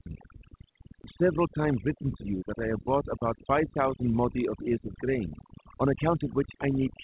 to me. several times written to you that I have bought about five thousand modi of ears of grain, on account of which I need